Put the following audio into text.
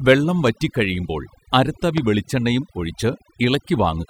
വെള്ളം വറ്റി കഴിയുമ്പോൾ അര തവി വെളിച്ചെണ്ണയും ഒഴിച്ച് ഇളക്കി വാങ്ങുക